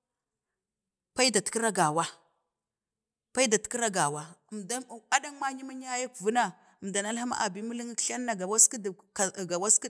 pai datkira gawa, pai datkira gawa, əmdan, adak mayum, ya yee əkvu na əmdan nan ha ma abi miling əkjlan na, ga wasku duk, ka ga wasku